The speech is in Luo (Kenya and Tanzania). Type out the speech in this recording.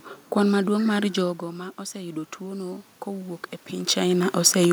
kwan maduong’ mar jogo ma oseyudo tuwono kowuok e piny China